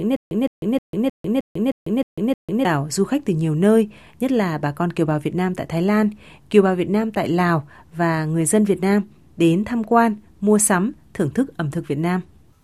đảo du khách từ nhiều nơi, nhất là bà con kiều bào Việt Nam tại Thái Lan, kiều bào Việt Nam tại Lào và người dân Việt Nam đến tham quan, mua sắm, thưởng thức ẩm thực Việt Nam.